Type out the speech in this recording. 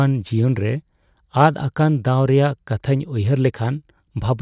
ᱡᱤᱭᱚᱱᱨᱮ ᱟᱫ ᱟᱠᱟᱱ ᱫᱟᱣ ᱨᱮᱭᱟᱜ ᱠᱟᱛᱷᱟᱧ ᱩᱭᱦᱟᱹᱨ ᱞᱮᱠᱷᱟᱱ ᱵᱷᱟᱵᱽᱱᱟ